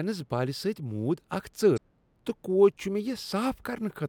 tennis بالہِ سۭتۍ موٗد اکھ ژر تہٕ کوچ چھ مےٚ یہ صاف کرنہٕ